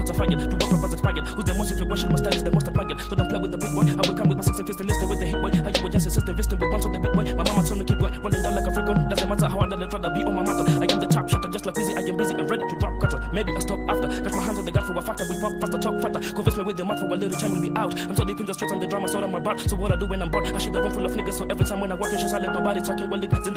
are fired, two rock rappers expired Who's the most if you question, my style is the most target So don't play with the big boy, I will come with my six and fist and list with the hit boy How you adjust your system, visiting with one so the big boy My mama like busy, I am busy and ready to drop cutter. Maybe I stop after. Catch my hands on the guard for a factor. We pop faster, talk faster. Convince me with your mouth for a little time, we'll be out. I'm so deep in the streets and the drama, so on my butt. So what I do when I'm bored, I should have room full of niggas. So every time when I walk in, she's I let my body talking. Well, Zinda